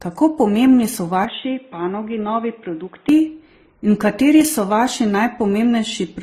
Kako pomembni so v vaši panogi novi produkti in kateri so vaši najpomembnejši